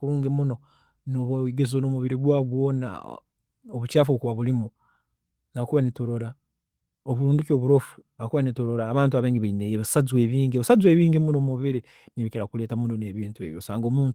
kulungi muno nogeza omubiri gwaawe gwoona ebicaafu ebikuba birumu habwookuba niturola abantu abaine ebisajwa bingi, ebisajwa ebingi muno mumubiri nibikira kuireeta muno ebintu ebi, osanga omuntu